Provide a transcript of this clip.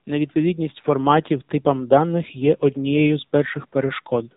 Невідповідність форматів типам даних є однією з перших перешкод.